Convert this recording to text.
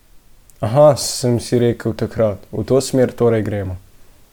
Aha, sem si rekel takrat, v to smer torej gremo.